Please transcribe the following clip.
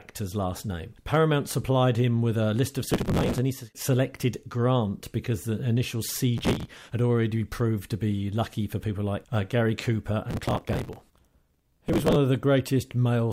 actor's last name. Paramount supplied him with a list of suitable names and he selected Grant because the initial CG had already proved to be lucky for people like uh, Gary Cooper and Clark Gable. He was one of the greatest male